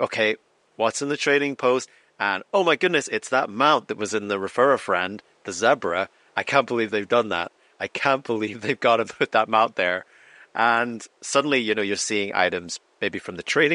okay, what's in the trading post? And oh my goodness, it's that mount that was in the refer a friend, the zebra. I can't believe they've done that. I can't believe they've got to put that mount there. And suddenly, you know, you're seeing items maybe from the trading